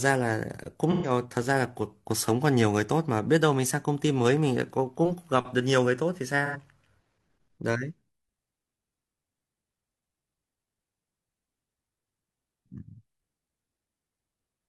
ra là cũng nhiều thật ra là cuộc cuộc sống còn nhiều người tốt mà biết đâu mình sang công ty mới mình lại có- cũng gặp được nhiều người tốt thì sao đấy